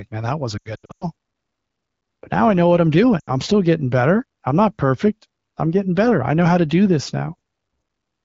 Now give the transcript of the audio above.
like, man, that wasn't good at all. But now I know what I'm doing. I'm still getting better. I'm not perfect. I'm getting better. I know how to do this now.